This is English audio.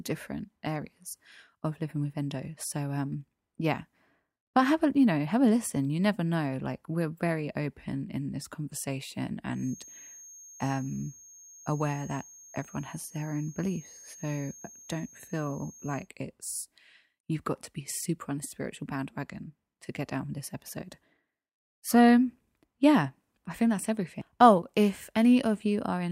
different areas of living with endo. So, um, yeah. But have a you know have a listen. You never know. Like we're very open in this conversation and um aware that everyone has their own beliefs. So uh, don't feel like it's you've got to be super on a spiritual bandwagon to get down with this episode. So, yeah, I think that's everything. Oh, if any of you are in